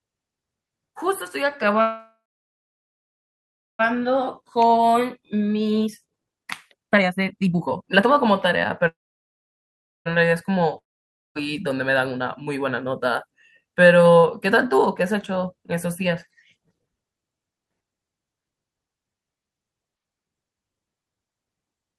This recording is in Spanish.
Justo estoy acabando con mis tareas de dibujo. La tomo como tarea, pero en realidad es como hobby donde me dan una muy buena nota. Pero, ¿qué tal tú? ¿Qué has hecho en esos días?